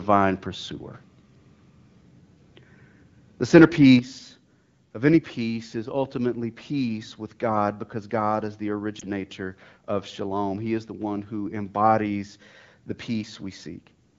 divine pursuer. The centerpiece of any peace is ultimately peace with God because God is the originator of shalom. He is the one who embodies the peace we seek.